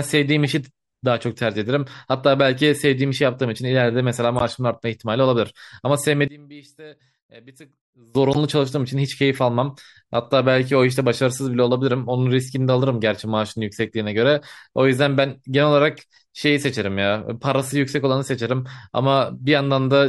sevdiğim işi daha çok tercih ederim. Hatta belki sevdiğim işi yaptığım için ileride mesela maaşımın artma ihtimali olabilir. Ama sevmediğim bir işte e, bir tık zorunlu çalıştığım için hiç keyif almam. Hatta belki o işte başarısız bile olabilirim. Onun riskini de alırım gerçi maaşın yüksekliğine göre. O yüzden ben genel olarak şeyi seçerim ya. Parası yüksek olanı seçerim. Ama bir yandan da